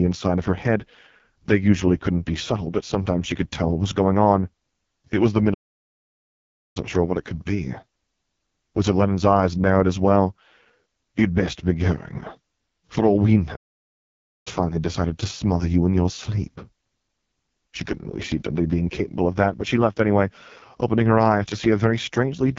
inside of her head. They usually couldn't be subtle, but sometimes she could tell what was going on. It was the middle wasn't sure what it could be. Wizard Lenin's eyes narrowed as well. You'd best be going. For all we know, finally decided to smother you in your sleep. She couldn't really see Dudley being capable of that, but she left anyway, opening her eyes to see a very strangely